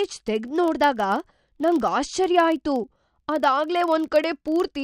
ತೆಗ್ದ್ ನೋಡ್ದಾಗ ನಂಗ್ ಆಶ್ಚರ್ಯ ಆಯ್ತು, ಅದಾಗ್ಲೇ ಒಂದ್ಕಡೆ ಪೂರ್ತಿ